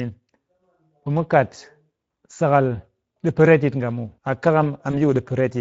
ni, ɓe mu kat sakal ɗi pɨ retyit nga muw. A kakam a mbii ku ɗi pɨ retyit